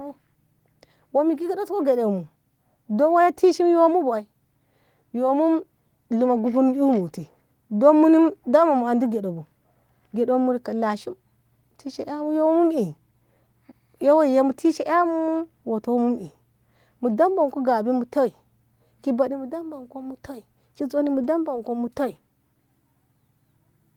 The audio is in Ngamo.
mi giɗatko gyaɗonmu don woi ye tishi yomu bu ai yomo luma guhnu imuti don muni dama mu andi gyaɗo bu gyanmu lashim'i tishe ƙamu yomu i ei woi mu tisheƙa mu woto mu e mu dambanko gyabi mu toi ki bahdi mu dombanko mu toi ki zoni mu dombanko mu toi.